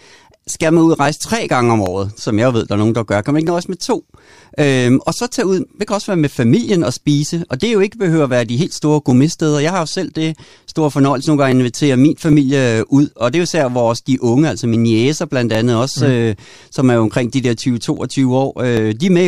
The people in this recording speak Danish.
skal man ud og rejse tre gange om året, som jeg ved, der er nogen, der gør, kan man ikke nøjes med to? Øhm, og så tage ud, det kan også være med familien og spise, og det er jo ikke behøver at være de helt store gourmetsteder. Jeg har jo selv det store fornøjelse nogle gange at invitere min familie øh, ud, og det er jo især vores de unge, altså mine jæser blandt andet også, mm. øh, som er jo omkring de der 20-22 år, øh, de er med